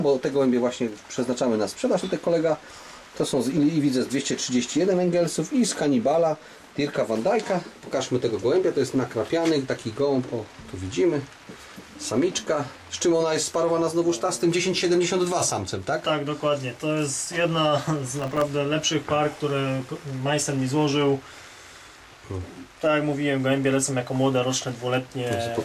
bo te gołębie właśnie przeznaczamy na sprzedaż. Tutaj kolega, to są z i widzę z 231 Engelsów i z Kanibala, Dirka Van Dijk'a. Pokażmy tego gołębia, to jest nakrapiany, taki gołąb, o tu widzimy, samiczka. Z czym ona jest sparowana znowuż Z tym 1072 samcem, tak? Tak, dokładnie. To jest jedna z naprawdę lepszych par, które Majsen mi złożył. Hmm. Tak jak mówiłem, gołębie lecą jako młode, roczne, dwuletnie.